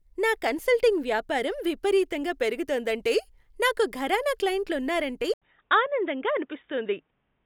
నా కన్సల్టింగ్ వ్యాపారం విపరీతంగా పెరుగుతోందంటే, నాకు ఘరానా క్లయింట్లు ఉన్నారంటే ఆనందంగా అనిపిస్తుంది.